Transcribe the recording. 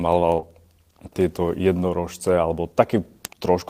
maloval tieto jednorožce alebo také trošku